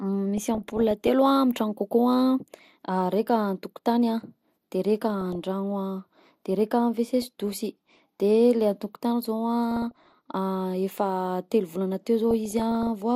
Misy ampoule telo amin'ny tragnoko akao, ny raika an-tokontany a, de raika an-dragno a de raika amy WC sy dosy, de le an-tokontany zao a, efa telo volagna teo zao izy vao